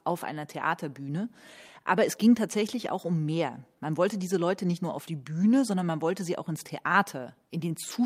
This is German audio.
auf einer Theaterbühne. Aber es ging tatsächlich auch um mehr. Man wollte diese Leute nicht nur auf die Bühne, sondern man wollte sie auch ins Theater, in den